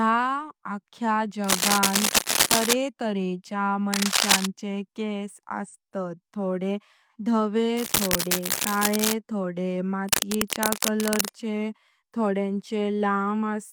आका जगां तारे तारेचे माणसांचे केस असता थोडे धवे, थोडे काळे थोडे माटयेच्या कलरचे। थोड्यांचे लाम